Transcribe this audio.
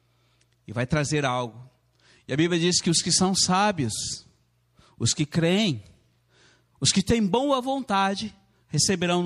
E vai trazer algo. E a Bíblia diz que os que são sábios, os que creem, os que têm boa vontade, receberão